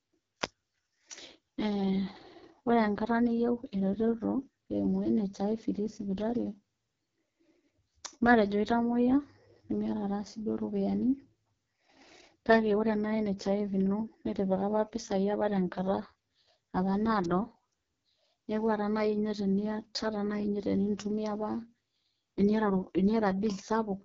Ee ore enkata niyei eretoto eimu nhif te sipitali matejo itamuyia nimiata iropiyiani, na ore ena nhif ino nitipika apa ropiyiani tenkata apa naado, neaku ore nai teniata tenintumia apa teniata bill sapuk